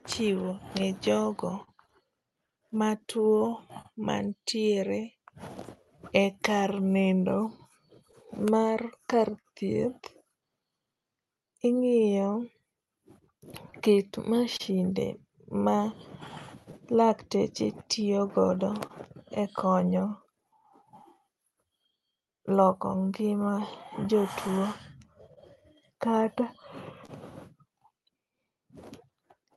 ichiwo ne jogo matuo mantiere e kar nindo mar kar thieth. Ing'iyo kit masinde ma lakteche tiyogodo e konyo loko ngima jotuo. Kata